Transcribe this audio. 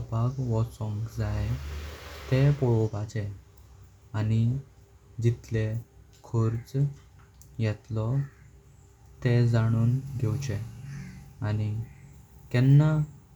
भौंवपाक वचोंक जाए तेह पावलोपाचे आनी जितलेम खर्च येतलो। तेह जाणून घेवचे आनी केन्ना